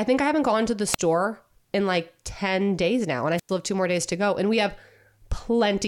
think I haven't gone to the store in like 10 days now. And I still have two more days to go. And we have plenty